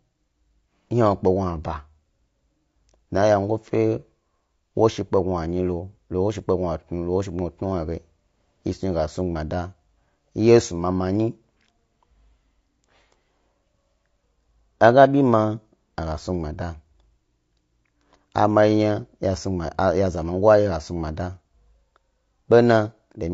ynawo kpe gn'aba dna ywyep gope woshi kpe gnanyi lo lo washi kpe gnatnuge lo woshi kpe tnuwnu wyi ge yi snu yi gas nu gbmada yesu mamanyi, aga abi ma aga snu gbmada, a ma yi yna ya zamaga a snu gbmada bena